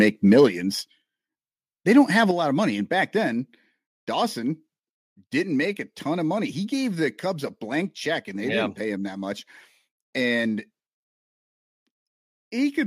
make millions, they don't have a lot of money. And back then, Dawson didn't make a ton of money. He gave the Cubs a blank check and they yeah. didn't pay him that much. And he could